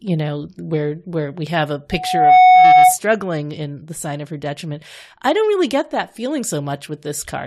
you know, where where we have a picture of Venus struggling in the sign of her detriment. I don't really get that feeling so much with this card.